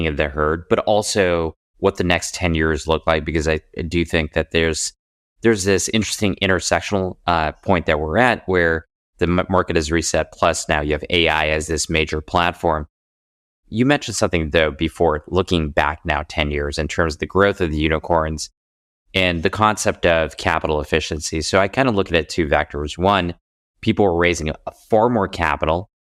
of the herd, but also what the next 10 years look like because I, I do think that there's there's this interesting intersectional uh, point that we're at where the market is reset plus now you have AI as this major platform. You mentioned something though before looking back now 10 years in terms of the growth of the unicorns and the concept of capital efficiency. So I kind of look at it two vectors. One, people were raising far more capital